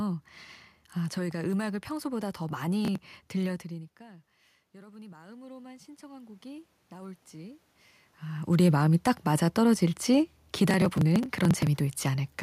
아, 저희가 음악을 평소보다 더 많이 들려드리니까 여러분이 마음으로만 신청한 곡이 나올지, 아, 우리의 마음이 딱 맞아 떨어질지 기다려보는 그런 재미도 있지 않을까